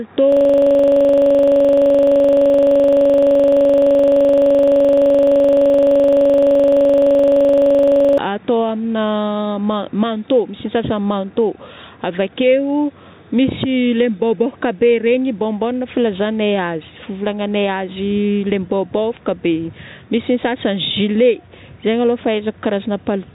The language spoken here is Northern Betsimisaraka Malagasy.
palotô, atao amina ma- manteau, misy ny sasany manteau. Avakeo, misy ilay bôbôfoka be regny, bombone filazagnay azy, fivolagnanay azy lay bôbôfoka be. Misy ny sasany gilet. Zegny aloha fahaizako karazagna palotô.